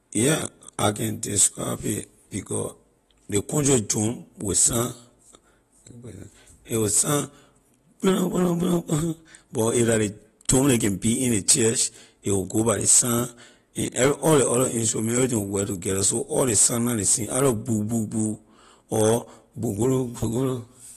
Yeah I can describe it because ley country drum will sign a will sign kpa- na- kpa- na- kpa- kpan- hu but if la ley drum ley can beat in ley church a will go by ley sign and every all ley other instrument everything will work together so all ley sign na ley same either bu- bu- bu or bu- gu- lu bu- gu- lu.